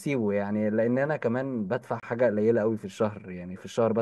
اسيبه يعني لان انا كمان بدفع حاجه قليله قوي في الشهر يعني في الشهر